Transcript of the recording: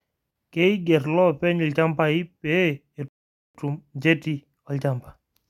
Keigerr lopeny lchambai pee etum ncheti olchamba